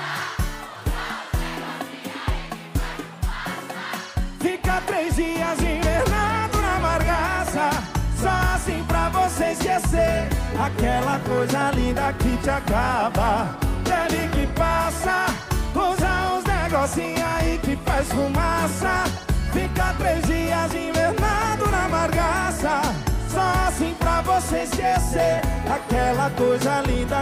vem Fica três dias invernado na margaça Só assim pra você esquecer Aquela coisa linda que te acaba Pele que passa, usa sozinha aí que faz fumaça Fica três dias invernado na margaça Só assim pra você esquecer Aquela coisa linda